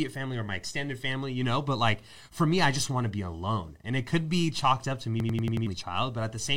family or my extended family, you know. But like for me, I just want to be alone, and it could be chalked up to me only child. But at the same